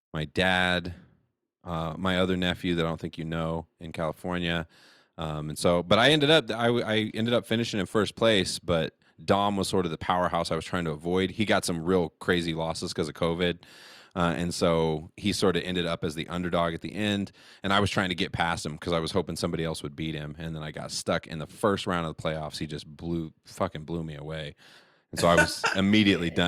my dad, uh, my other nephew that I don't think you know in California, um, and so. But I ended up I, I ended up finishing in first place, but Dom was sort of the powerhouse I was trying to avoid. He got some real crazy losses because of COVID. Uh, and so he sort of ended up as the underdog at the end. And I was trying to get past him because I was hoping somebody else would beat him. And then I got stuck in the first round of the playoffs. He just blew, fucking blew me away. And so I was immediately done.